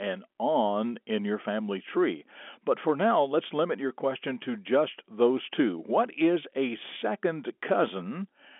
and on in your family tree. But for now, let's limit your question to just those two. What is a second cousin